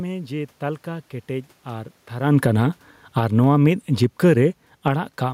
ᱢᱮ, ᱡᱮ ᱛᱟᱹᱞᱠᱟᱹ ᱠᱮᱴᱮᱡ ᱟᱨ ᱛᱷᱟᱨᱟᱱ ᱠᱟᱱᱟ, ᱟᱨ ᱱᱚᱣᱟ ᱢᱤᱫ ᱡᱤᱯᱠᱟᱹ ᱨᱮ ᱟᱽᱟᱜ ᱠᱟᱜ